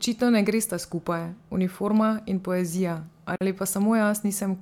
Očitno ne gresta skupaj, uniforma in poezija, ali pa samo jaz nisem